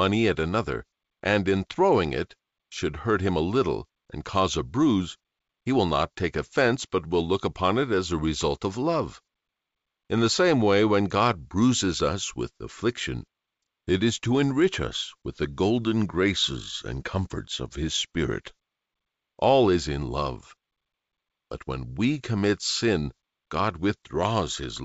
money at another, and in throwing it should hurt him a little and cause a bruise, he will not take offense, but will look upon it as a result of love. In the same way, when God bruises us with affliction, it is to enrich us with the golden graces and comforts of His Spirit. All is in love. But when we commit sin, God withdraws His